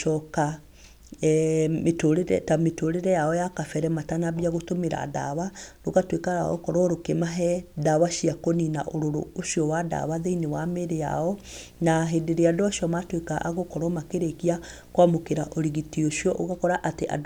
gũcoka tamĩtũrĩre yao ya kabere matanambia gũtũmĩra ndawa, rũgatuĩka rwa kũmahe ndawa cia kũnina ũrũrũ wa ndawa thĩinĩ wa mĩĩrĩ yao, na hĩndĩ ĩrĩa andũ acio marĩkia gũkorwo makĩamũkĩra ũrigiti ũcio atĩ andũ